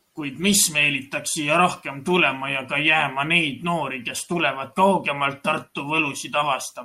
Kuid mis meelitaks siia rohkem tulema ja ka jääma neid noori, kes tulevad kaugemalt Tartu võlusid avastama?